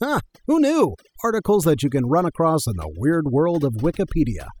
huh, who knew, articles that you can run across in the weird world of Wikipedia.